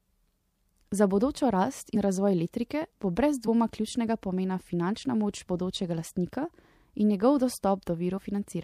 Za bodočo rast in razvoj Letrike bo brez dvoma ključnega pomena finančna moč bodočega lastnika in njegov dostop do virov financiranja.